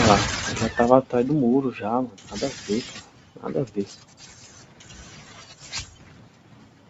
Ah lá, já tava atrás do muro já, mano. Nada a ver, cara. Nada a ver.